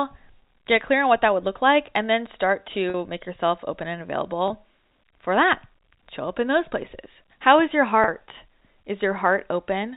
Get clear on what that would look like and then start to make yourself open and available for that. Show up in those places. How is your heart? Is your heart open?